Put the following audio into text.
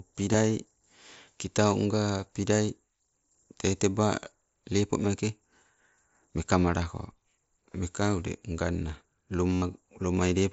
pilai kitaunga pilai, teba lepo meeke mekamolako. Meka ule nganna loma, loma lepo